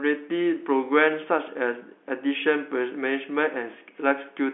rehabilitative programme such as addiction management and life skill